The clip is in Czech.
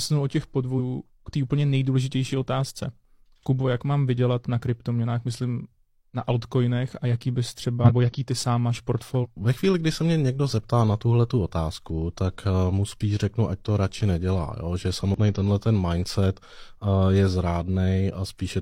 přesunul o těch podvodů k té úplně nejdůležitější otázce. Kubo, jak mám vydělat na kryptoměnách? Myslím, na altcoinech a jaký bys třeba, nebo jaký ty sám máš portfolio? Ve chvíli, kdy se mě někdo zeptá na tuhle tu otázku, tak eh, mu spíš řeknu, ať to radši nedělá, jo? že samotný tenhle ten mindset eh, je zrádný a spíš je